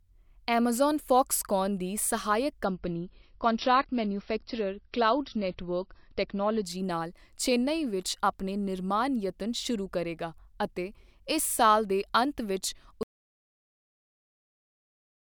Amazon Foxconn ਦੀ ਸਹਾਇਕ company contract manufacturer Cloud Network Technology ਨਾਲ ਚੇਨਈ ਵਿੱਚ ਆਪਣੇ ਨਿਰਮਾਣ ਯਤਨ ਸ਼ੁਰੂ ਕਰੇਗਾ ਅਤੇ ਇਸ ਸਾਲ ਦੇ ਅੰਤ ਵਿੱਚ